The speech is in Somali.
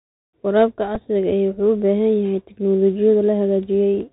Waraabka casriga ahi wuxuu u baahan yahay tignoolajiyada la hagaajiyay.